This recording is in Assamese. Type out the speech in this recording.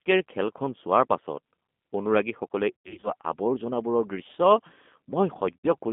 খেলখন চোৱাৰ পাছত অনুৰাগীসকলে এৰি যোৱা আৱৰ্জনাবোৰৰ দৃশ্য মই সহ্য